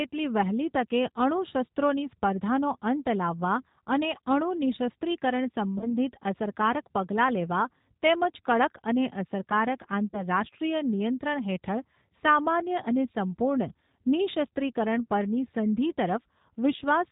તેટલી વહેલી તકે અણુશસ્ત્રોની સ્પર્ધાનો અંત લાવવા અને અણુ નિઃશસ્ત્રીકરણ સંબંધિત અસરકારક પગલાં લેવા તેમજ કડક અને અસરકારક આંતરરાષ્ટ્રીય નિયંત્રણ હેઠળ સામાન્ય અને સંપૂર્ણ નિઃશસ્ત્રીકરણ પરની સંધિ તરફ વિશ્વાસયુક્ત